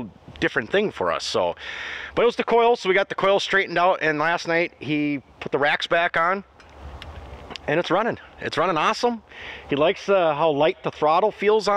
different thing for us. So, but it was the coil, so we got the coil straightened out. And last night he put the racks back on and it's running it's running awesome he likes uh, how light the throttle feels on